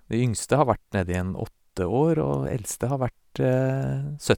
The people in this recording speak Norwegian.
De yngste har vært nede i en åtte år og eldste har vært